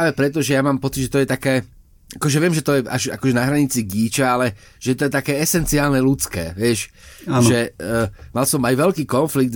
preto, že ja mám pocit, že to je také, akože viem, že to je až akože na hranici gíča, ale že to je také esenciálne ľudské, vieš. Ano. Že uh, mal som aj veľký konflikt,